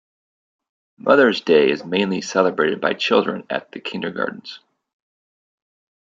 Mother's Day is mainly celebrated by children at kindergartens.